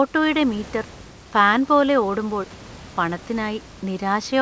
ഓട്ടോയുടെ meter fan പോലെ ഓടുമ്പോൾ പണത്തിനായി നിരാശയോടെ